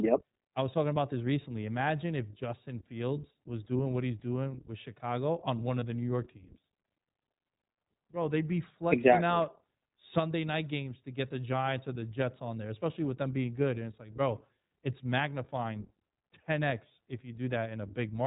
Yep. I was talking about this recently. Imagine if Justin Fields was doing what he's doing with Chicago on one of the New York teams. Bro, they'd be flexing exactly. out Sunday night games to get the Giants or the Jets on there, especially with them being good. And it's like, bro, it's magnifying 10x if you do that in a big